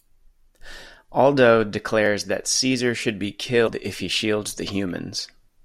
Aldo declares that Caesar should be killed if he shields the humans.